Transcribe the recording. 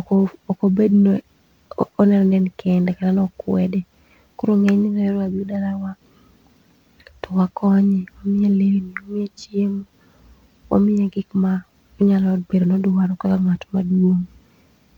ok obed ni oneno ni en kende dhano okwede. koro ng'enyne obi dlawa to wakony, wamye lewni ,wamiye chiemo ,wamiye gik ma onyalo bedo ni odwaro akka ngat maduong